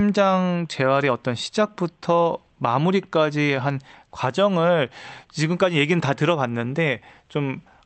심장 재활의 어떤 시작부터 마무리까지 한 과정을 지금까지 얘기는 다 들어봤는데 좀